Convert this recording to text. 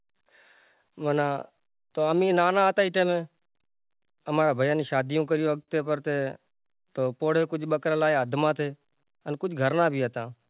معنی تو امی نانا ہتا ای ٹائمے امارا بھیا نی شادیوں کئیریوں ہرتے پھرتے، تو پوڑے کجھ بکرا لایا ادھ ماتھے، کجھ گھر نا بھی ہتا۔